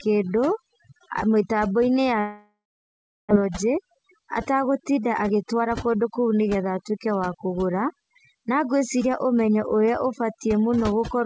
kĩndũ, mĩtambo-inĩ ya tekinoronjĩ, atagũtinda agĩtwara kũndũ kũu nĩgetha atwĩke wa kũgũra. Na ngwĩciria ũmenyo ũrĩa ũbatiĩ mũno gũkorwo